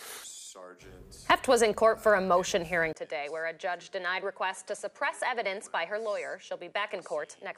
Heft was in court for a motion hearing today where a judge denied requests to suppress evidence by her lawyer. She'll be back in court next